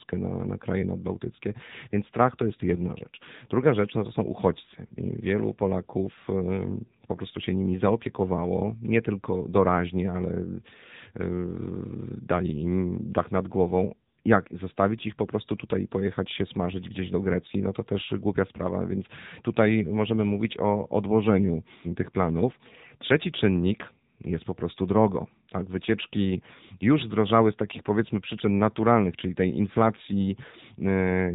na, na kraje nadbałtyckie. Więc strach to jest jedna rzecz. Druga rzecz no, to są uchodźcy. I wielu Polaków y, po prostu się nimi zaopiekowało, nie tylko doraźnie, ale dali im dach nad głową, jak zostawić ich po prostu tutaj i pojechać się smażyć gdzieś do Grecji, no to też głupia sprawa, więc tutaj możemy mówić o odłożeniu tych planów. Trzeci czynnik jest po prostu drogo. Tak, wycieczki już zdrożały z takich powiedzmy przyczyn naturalnych, czyli tej inflacji, yy,